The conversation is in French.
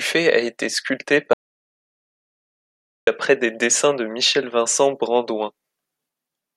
buffet a été sculpté par d’après des dessins de Michel-Vincent Brandouin.